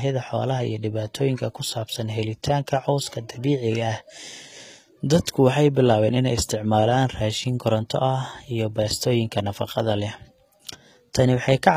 baahida xoolaha iyo dhibaatooyinka ku saabsan helitaanka cawska dabiiciga ah, dadku waxay bilaabeen inay isticmaalaan raashin koronto ah iyo baastooyinka nafaqada leh. Tani waxay ka